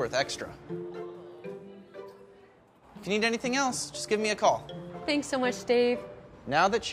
worth extra. If you need anything else, just give me a call. Thanks so much, Dave. Now that